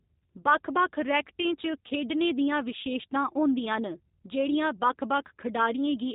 बक्ख बक्ख रैकेटें च खेढने दियां विशेशतां होंदियां न जेह्‌‌ड़ियां बक्ख बक्ख खढारियें गी